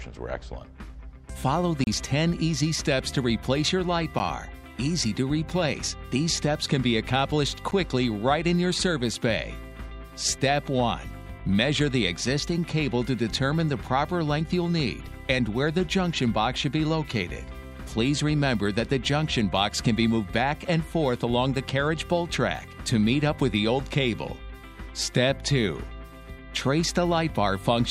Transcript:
were excellent. Follow these 10 easy steps to replace your light bar. Easy to replace. These steps can be accomplished quickly right in your service bay. Step 1. Measure the existing cable to determine the proper length you'll need and where the junction box should be located please remember that the junction box can be moved back and forth along the carriage bolt track to meet up with the old cable. Step 2. Trace the light bar functions